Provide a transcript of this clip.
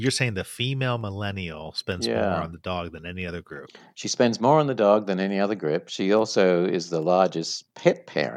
you're saying the female millennial spends yeah. more on the dog than any other group. She spends more on the dog than any other group. She also is the largest pet parent.